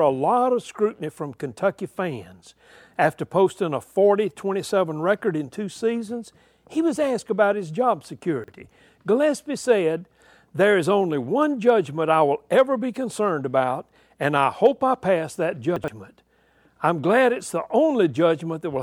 a lot of scrutiny from Kentucky fans. After posting a 40 27 record in two seasons, he was asked about his job security. Gillispie said, There is only one judgment I will ever be concerned about, and I hope I pass that judgment. I'm glad it's the only judgment that will